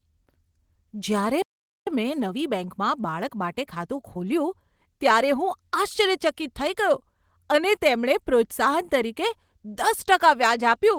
જ્યારે મેં નવી બેંકમાં બાળક માટે ખાતું ખોલ્યું ત્યારે હું આશ્ચર્યચકિત થઈ ગયો અને તેમણે પ્રોત્સાહન તરીકે દસ ટકા વ્યાજ આપ્યું.